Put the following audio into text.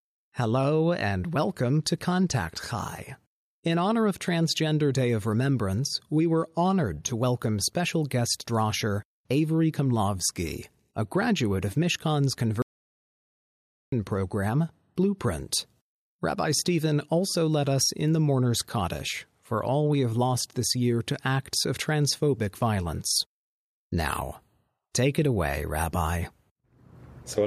Hello and welcome to Contact Chai. In honor of Transgender Day of Remembrance, we were honored to welcome special guest drasher Avery Komlofske, a graduate of Mishkan's conversion program, Blueprint. Rabbi Steven also led us in the mourner's Kaddish for all we have lost this year to acts of transphobic violence. Now, take it away, Rabbi. So, one